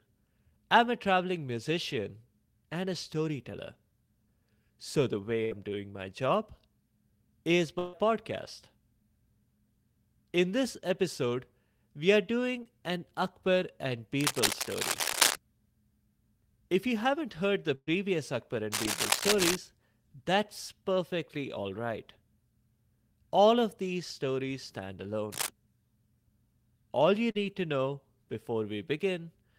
I'm a traveling musician and a storyteller. So, the way I'm doing my job is by podcast. In this episode, we are doing an Akbar and Birbal story. If you haven't heard the previous Akbar and Birbal stories, that's perfectly alright. All of these stories stand alone. All you need to know before we begin